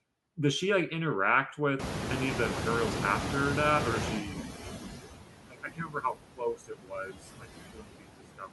Does she like interact with any of the Imperials after that, or does she? Um, I, I can't remember how close it was, like for them to being discovered.